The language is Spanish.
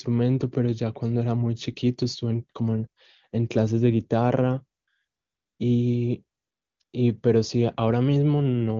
instrumento, pero ya cuando era muy chiquito estuve en- como en, en clases de guitarra y, y pero sí, ahora mismo no,